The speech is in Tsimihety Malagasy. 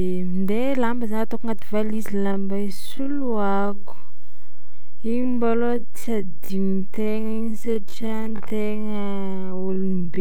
minday lamba za ataoko agnaty valizy lamba isoloàko igny mbalôha tsy adinon-tegna igny satria an-tegna ôlombelogno